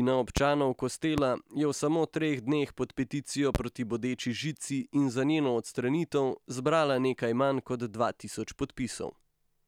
občanov Kostela je v samo treh dneh pod peticijo proti bodeči žici in za njeno odstranitev zbrala nekaj manj kot dva tisoč podpisov.